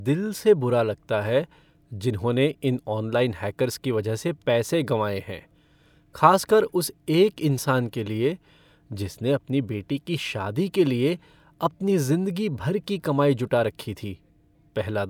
दिल से बुरा लगता है जिन्होंने इन ऑनलाइन हैकर्स की वजह से पैसे गंवाए हैं, खासकर उस एक इंसान के लिए जिसने अपनी बेटी की शादी के लिए अपनी ज़िंदगी भर की कमाई जुटा रखी थी। पहला